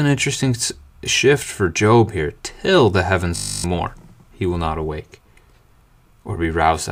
an interesting shift for Job here. Till the heavens more, he will not awake or be roused